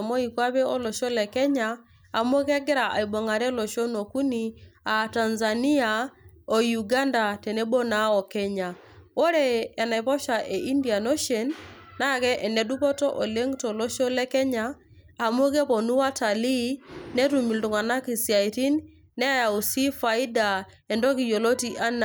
moikwape olosho le Kenya amu kegira aibungare iloshon okuni aa Tanzania,o Uganda ,tenebo naa oKenya .ore enaiposha e Indian ocean naa ke enedupoto oleng tolosho le Kenya amu keponu watalii ,netum iltunganak isiatin ,neyau sii faida entoki yioloti anaa